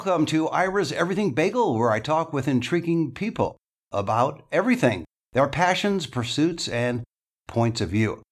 Welcome to Ira's Everything Bagel, where I talk with intriguing people about everything their passions, pursuits, and points of view.